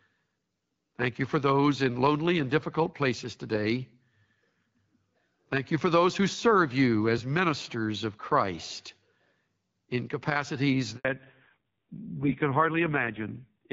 Thank you for those in lonely and difficult places today. Thank you for those who serve you as ministers of Christ in capacities that we could hardly imagine,